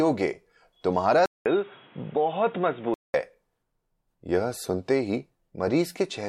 जियोगे तुम्हारा दिल बहुत मजबूत है यह सुनते ही मरीज के चेहरे